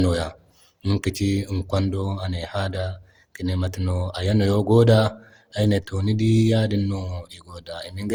no. Ŋga ka ci iŋkwando anay haa da ki ne mata no i yana yo goda, ay ne to ni di yadin no igo da. Inigey